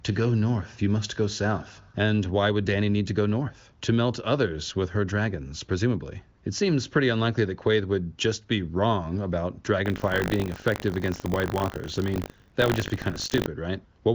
to go north, you must go south. And why would Danny need to go north? To melt others with her dragons, presumably. It seems pretty unlikely that Quaithe would just be wrong about Dragonfire being effective against the White Walkers. I mean, that would just be kind of stupid, right? What